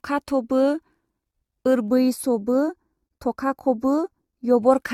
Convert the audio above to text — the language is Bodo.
मखाथबो ओरबैसबो थखाखबो यबरखायि-!